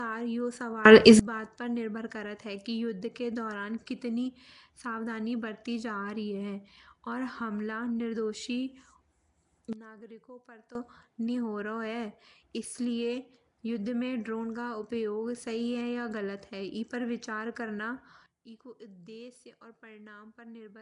यो सवाल एस बात पे निर्भर करत है की युद्ध के दौरान कितनी सावधानी वर्ति जा री है। और हमला निर्दोषी नागरिकों पर तो नी हो राओ है। एसलिए युद्ध में ड्रोन का उपयोग सही है या गलत है ई पर विचार करना एको उद्देश्य और परिणाम पर निर्भर